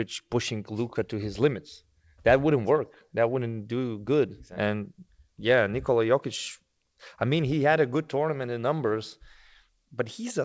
pushing Luka to his limits. That wouldn't work. That wouldn't do good. Exactly. And yeah, Nikola Jokic. I mean, he had a good tournament in numbers, but he's a